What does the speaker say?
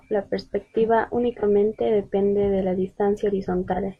la perspectiva únicamente depende de la distancia horizontal.